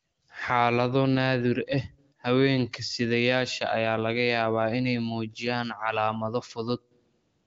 Xaalado naadir ah, haweenka sidayaasha ah ayaa laga yaabaa inay muujiyaan calaamado fudud.